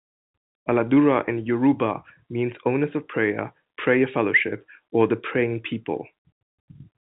"Aladura" in Yoruba means "owners of prayer", "Prayer Fellowship" or "The Praying People".